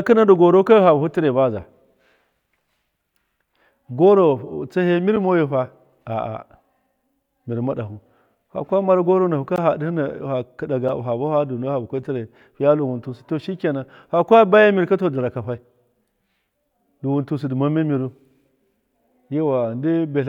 ktina ndi goro kawari faa bahu tiird baza gobu faa bahu fabt buiraya fiiyalu wuntust to skik conan faaka baya mir ka to ridi ra kafai ndu wuntust ridi mama miru yauwa ridi